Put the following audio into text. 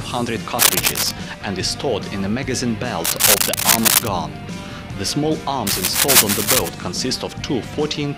500 cartridges and is stored in the magazine belt of the armored gun. The small arms installed on the boat consist of two